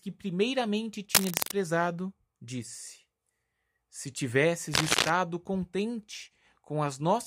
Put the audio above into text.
que primeiramente tinha desprezado disse: Se tivesses estado contente com as nossas